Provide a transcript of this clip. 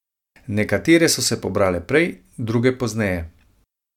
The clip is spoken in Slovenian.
Nekatere so se pobrale prej, druge pozneje.